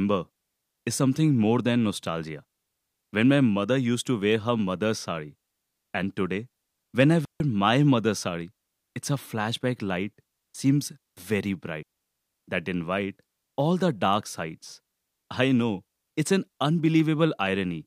is something more than nostalgia. When my mother used to wear her mother's sari, and today, when I wear my mother's sari, it's a flashback light seems very bright that invite all the dark sides. I know it's an unbelievable irony,